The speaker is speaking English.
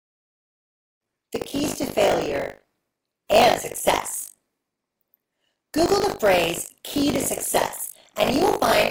The Keys to Failure and Success. Google the phrase key to success, and you will find